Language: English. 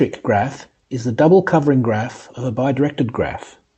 graph is the double covering graph of a bidirected graph.